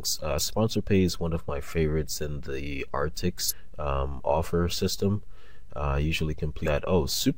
Uh, Sponsor Pay is one of my favorites in the Artix um, offer system uh, usually complete that oh super